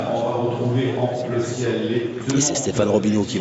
on va retrouver en le ciel les deux. Et c'est Stéphane Robineau qui